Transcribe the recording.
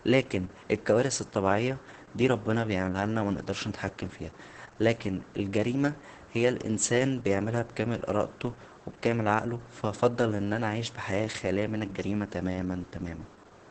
لكن الكوارث الطبيعيه دى ربنا بيعملهالنا منقدرش نتحكم فيها لكن الجريمه هى الانسان بيعملها بكامل ارادته و بكامل عقله فا هفضل ان انا اعيش ب حياه خاليه من الجريمه تماما تماما